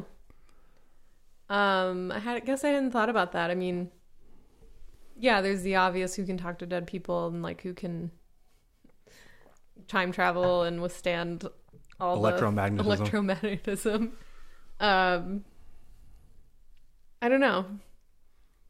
Um, I had, I guess I hadn't thought about that. I mean, yeah, there's the obvious who can talk to dead people and like who can time travel and withstand all electromagnetism. electromagnetism. Um, I don't know.